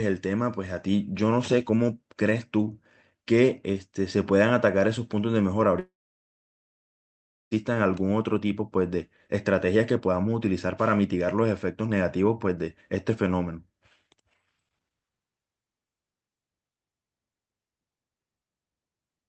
el tema, pues a ti, yo no sé cómo crees tú que este, se puedan atacar esos puntos de mejora. Ahorita existan algún otro tipo pues de estrategias que podamos utilizar para mitigar los efectos negativos pues de este fenómeno?